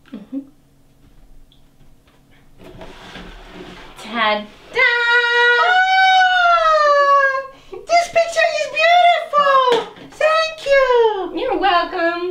Mm -hmm. Tad. welcome.